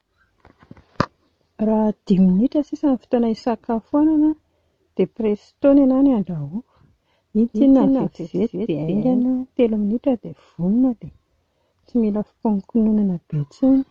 Raha dimy minitra sisa ny fotoana hisakafoanana dia presto ny anà no andrahoako, iny tsinona no vetivety dia aingana, telo minitra dia vonona, tsy mila fikononkononana be intsony